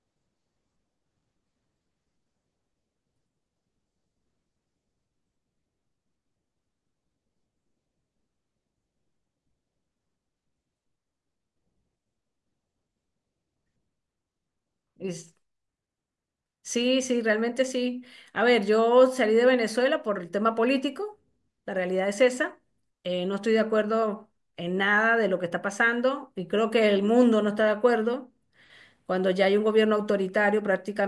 es- sí, sí, realmente sí. A ver, yo salí de Venezuela por el tema político, la realidad es esa. Eh, no estoy de acuerdo en nada de lo que está pasando y creo que el mundo no está de acuerdo cuando ya hay un gobierno autoritario prácticamente